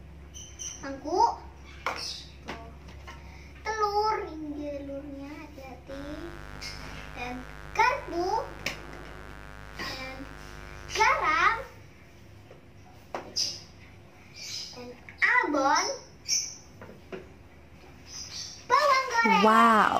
mangkuk. Telur, ini telurnya hati-hati. Dan garpu dan garam dan abon bawang goreng. Wow